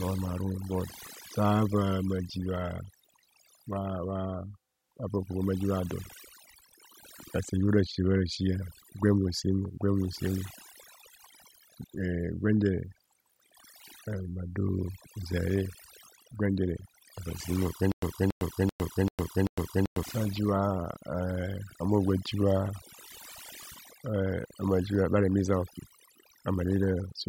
sorumarumo bur sava manji bha bha bha ava avabho mnajibhadon, ase ji bhara sia bharasia gwem osem gwem osem eh gwenjene ah vama dor hozare gwenjene ava sebho gwenjene sajibha eh eh ahumogwe ajibha eh ahumojo bharemiza ofi amarera so